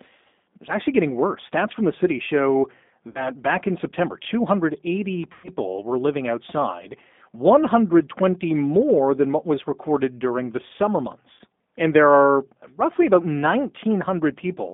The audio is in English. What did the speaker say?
is actually getting worse. Stats from the city show that back in September, 280 people were living outside, 120 more than what was recorded during the summer months. And there are roughly about 1,900 people